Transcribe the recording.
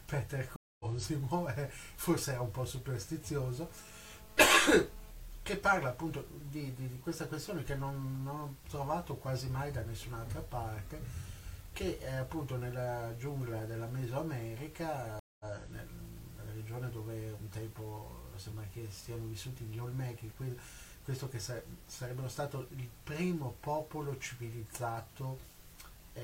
Peter Colosimo, eh, forse è un po' superstizioso, che parla appunto di, di, di, questa questione che non, non ho trovato quasi mai da nessun'altra parte che eh, appunto nella giungla della Mesoamerica, nel, nella regione dove un tempo sembra che siano vissuti gli Olmechi, quel, questo che sa, sarebbero stato il primo popolo civilizzato